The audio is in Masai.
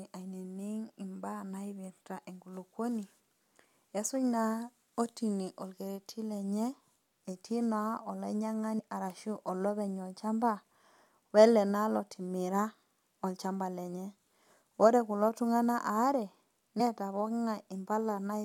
ainining' imbaa naipirta enkulukuoni, esuj naa kotini olkereti lenye etii naa olainyang'ani arashu olopeny olchamba, wele naa lotimira olchamba lenye. Ore kulo tung'ana aare, neata pooking'ai impala